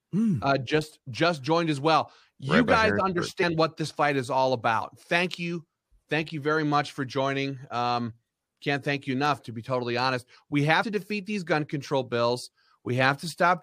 mm. Uh, just just joined as well. You right guys understand what this fight is all about. Thank you, thank you very much for joining. Um, can't thank you enough, to be totally honest. We have to defeat these gun control bills. We have to stop